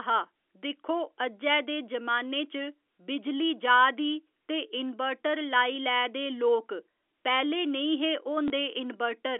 हा दिक्खो अज्जै दे जमाने च बिजली जा दी ते इनबर्टर लाई लैदे लोक पैहले नेई हे होंदे इनबर्टर